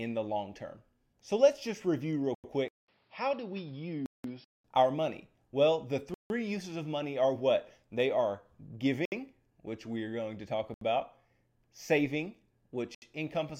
in the long term. So let's just review real quick how do we use our money? Well, the three uses of money are what? They are giving, which we are going to talk about, saving, which encompasses